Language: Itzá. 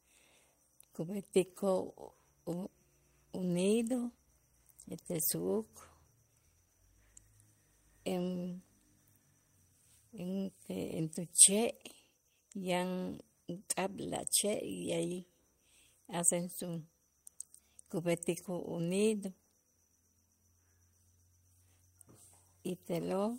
kub'etiko' u- unido ete su'uk en ente en tu che' yan ink'ab' la che' y alli hacen su kub'etikoo' unido y te'lo'